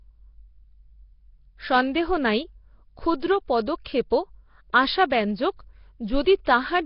সন্দেহ নাই, ক্ষুদ্র পদক্ষেপও, আশাব্যঞ্জক, যদি তাহার